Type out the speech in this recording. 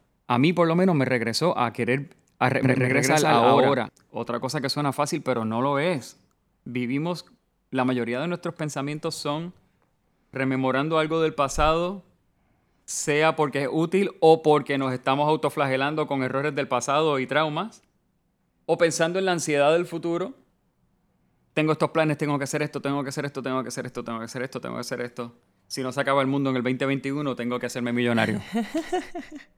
a mí por lo menos me regresó a querer, me regresa al ahora. Otra cosa que suena fácil, pero no lo es. Vivimos, la mayoría de nuestros pensamientos son rememorando algo del pasado sea porque es útil o porque nos estamos autoflagelando con errores del pasado y traumas, o pensando en la ansiedad del futuro. Tengo estos planes, tengo que hacer esto, tengo que hacer esto, tengo que hacer esto, tengo que hacer esto, tengo que hacer esto. Si no se acaba el mundo en el 2021, tengo que hacerme millonario.